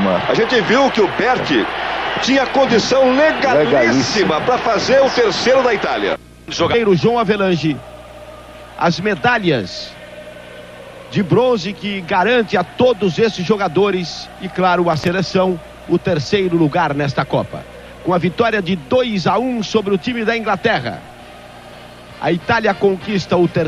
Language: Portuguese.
a gente viu que o Berti tinha condição legalíssima para fazer o terceiro da Itália. Jogueiro João Avelange, as medalhas de bronze que garante a todos esses jogadores e, claro, a seleção o terceiro lugar nesta Copa. Com a vitória de 2 a 1 sobre o time da Inglaterra. A Itália conquista o